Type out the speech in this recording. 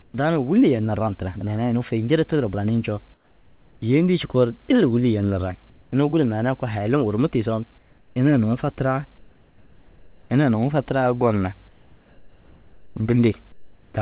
dau numa wûlli yen na ran tira. Neere fi nciritigire buranii ncoo yêetii cikoore dîlli wûlli yen na ran. Inuu gûro neere i koo hayilum wurumme tiisoo ini ai nuu fatiraa ini ai nuu fatiraa gon na dîlli